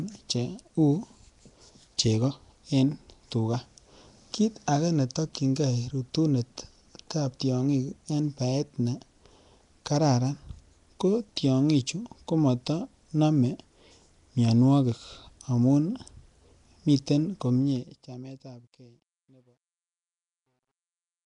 cheu cheko en tuka kiit ake netokchinkee rutunet ap tiong'ik eng paet nekararan kotiongik chu ko matanome mionwokik amun miten komie chamet ap kee nepo porwekwach